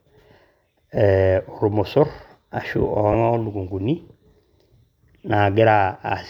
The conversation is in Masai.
olmosur ashu oo lukunkuni naagira